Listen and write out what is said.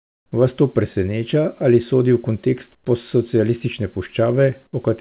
Vas to preseneča ali sodi v kontekst postsocialistične puščave, o